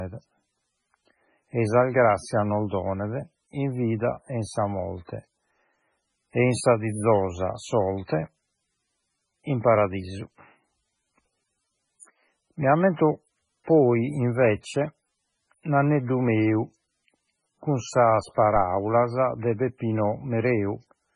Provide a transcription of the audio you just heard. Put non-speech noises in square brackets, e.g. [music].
Ei sas grassias nos donet, in vida e in sa morte ei sa [unintelligible] sorte, in Paradisu. Mi ammento [hesitation] poi invece Nanneddu meu, cun sas paraulas de Peppinu Mereu,